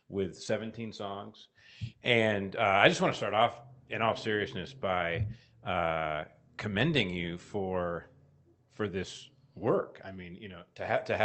with 17 songs, and uh, I just want to start off in all seriousness by uh, commending you for for this work. I mean, you know, to have to